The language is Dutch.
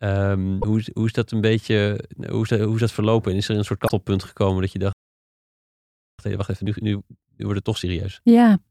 Um, hoe, hoe is dat een beetje, hoe is dat, hoe is dat verlopen? is er een soort kantelpunt gekomen dat je dacht, hé, hey, wacht even, nu, nu, wordt het toch serieus? Ja.